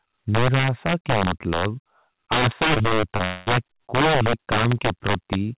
निरासा के मतलब, आसाहिनता या कोई भी काम के प्रती